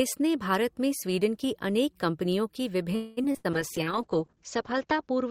इसने भारत में स्वीडन की अनेक कंपनियों की विभिन्न समस्याओं को सफलतापूर्वक